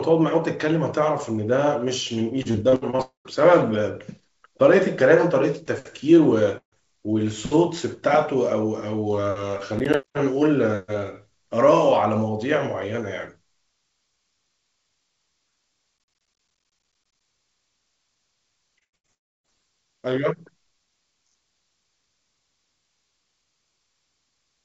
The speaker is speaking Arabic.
تقعد معاه وتتكلم هتعرف ان ده مش من ايجيبت ده من مصر بسبب طريقة الكلام وطريقة التفكير و... والصوتس بتاعته او او آه، خلينا نقول آه، آراءه على مواضيع معينة يعني ايوه